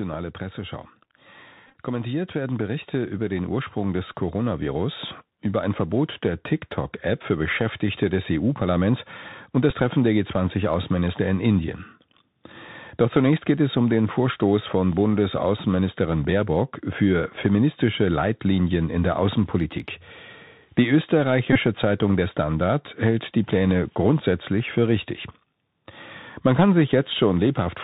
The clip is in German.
Presseschau. Kommentiert werden Berichte über den Ursprung des Coronavirus, über ein Verbot der TikTok-App für Beschäftigte des EU-Parlaments und das Treffen der G20-Außenminister in Indien. Doch zunächst geht es um den Vorstoß von Bundesaußenministerin Baerbock für feministische Leitlinien in der Außenpolitik. Die österreichische Zeitung Der Standard hält die Pläne grundsätzlich für richtig. Man kann sich jetzt schon lebhaft